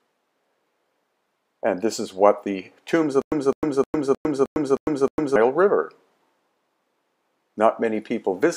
And this is what the tombs of Nile River. Not many people visit